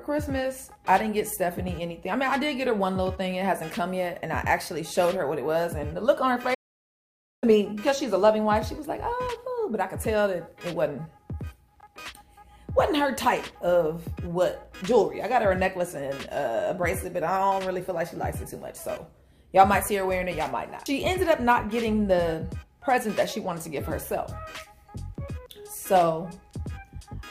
Christmas, I didn't get Stephanie anything. I mean, I did get her one little thing. It hasn't come yet, and I actually showed her what it was, and the look on her face mean, because she's a loving wife, she was like, oh, cool. but I could tell that it wasn't wasn't her type of what jewelry. I got her a necklace and uh, a bracelet, but I don't really feel like she likes it too much. So y'all might see her wearing it, y'all might not. She ended up not getting the present that she wanted to give herself. So